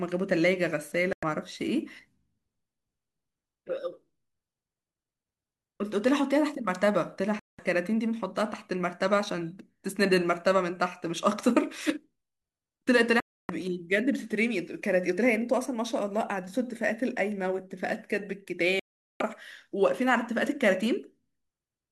جابوا ثلاجه غساله ما اعرفش ايه قلت قلت لها حطيها تحت المرتبه قلت لها الكراتين دي بنحطها تحت المرتبه عشان تسند المرتبه من تحت مش اكتر قلت لها قلت لها ب- يعني بجد بتترمي كراتين قلت لها يعني انتوا اصلا ما شاء الله قعدتوا اتفاقات القايمه واتفاقات كتب الكتاب والفرح وواقفين على اتفاقات الكراتين